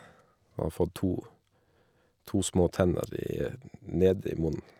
Og har fått to to små tenner i nede i munnen.